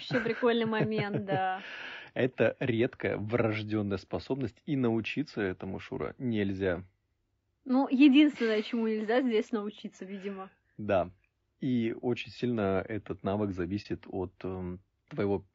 вообще прикольный момент, да. Это редкая врожденная способность, и научиться этому, Шура, нельзя. Ну, единственное, чему нельзя здесь научиться, видимо. Да. И очень сильно этот навык зависит от э, твоего